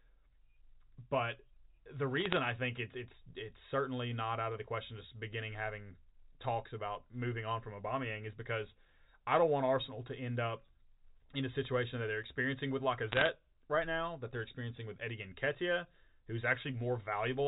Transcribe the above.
But the reason I think it's it's it's certainly not out of the question just beginning having talks about moving on from Aubameyang is because I don't want Arsenal to end up in a situation that they're experiencing with Lacazette right now, that they're experiencing with Eddie Nketiah, who's actually more valuable